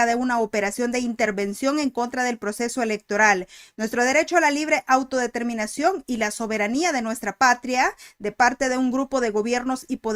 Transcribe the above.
de una operación de intervención en contra del proceso electoral. Nuestro derecho a la libre autodeterminación y la soberanía de nuestra patria de parte de un grupo de gobiernos y